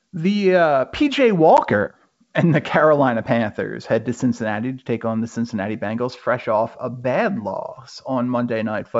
The uh, PJ Walker and the Carolina Panthers head to Cincinnati to take on the Cincinnati Bengals, fresh off a bad loss on Monday Night